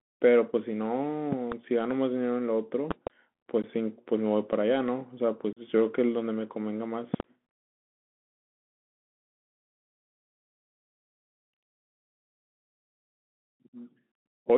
Pero pues si no, si gano más dinero en lo otro, pues sí, pues me voy para allá, ¿no? O sea, pues yo creo que es donde me convenga más. Oye,